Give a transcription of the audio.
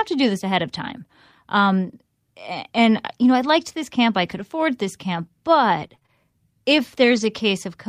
have to do this ahead of time. Um, and you know, I liked this camp, I could afford this camp, but if there's a case of